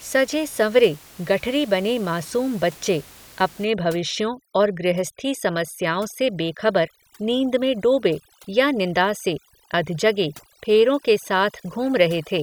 सजे संवरे, गठरी बने मासूम बच्चे, अपने भविष्यों और गृहस्थी समस्याओं से बेखबर, नींद में डूबे, या निंदासे, अधजगे, फेरों के साथ घूम रहे थे